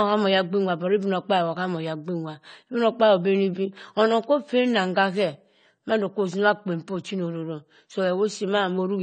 oham oyogbin nwa e but ibinokpabi ghe woh oham oyagbin nwa e. ibbinokpabi obenibii onong kwo obhe nnam khaghe, mando kwa osima akpen porh ochana ororo e. so hewasssi maa moruhi